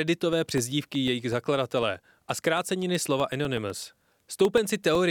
redditové přezdívky jejich zakladatele a zkráceniny slova Anonymous. Stoupenci teorie